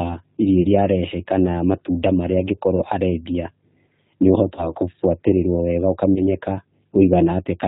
irio iria arehe, kana matunda marĩa angĩkorwo arendia nĩũhotaga kũbuatĩrĩrwo wega ũkamenyeka wũigana atia